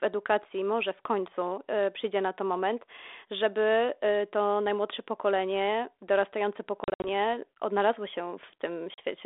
w edukacji, może w końcu e, przyjdzie na to moment, żeby e, to najmłodsze pokolenie, dorastające pokolenie odnalazło się w tym świecie,